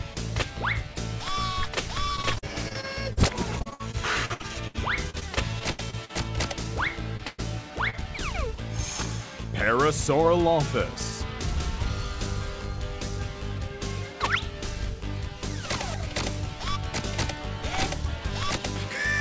Parasaurolophus.